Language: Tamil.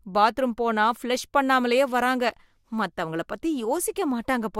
பாத்ரூம் போனா ஃப்ளஷ் பண்ணாமலையே வராங்க, மத்தவங்கள பத்தி யோசிக்க மாட்டாங்க